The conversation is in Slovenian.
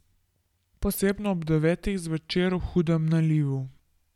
Posebno ob devetih zvečer v hudem nalivu.